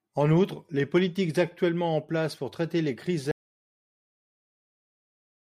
En outre, les politiques actuellement en place pour traiter les crises